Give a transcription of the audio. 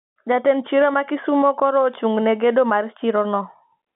Jatend chiro ma kisumo koro ochung ne gedo mar chiro no